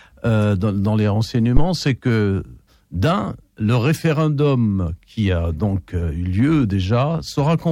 euh, dans, dans, les renseignements, c'est que d'un, le référendum qui a donc euh, eu lieu déjà sera